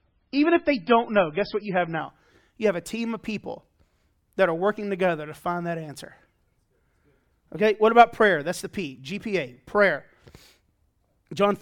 even if they don't know, guess what you have now? You have a team of people that are working together to find that answer. Okay, what about prayer? That's the P, GPA, prayer. John